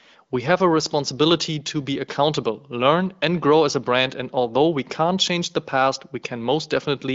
We have a responsibility to be accountable, learn and grow as a brand, and although we can't change the past, we can most definitely